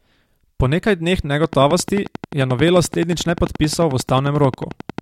Po nekaj dneh negotovosti je novelo slednjič le podpisal v ustavnem roku.